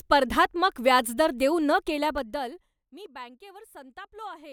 स्पर्धात्मक व्याजदर देऊ न केल्याबद्दल मी बँकेवर संतापलो आहे.